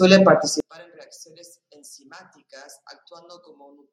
suele participar en reacciones enzimáticas, actuando como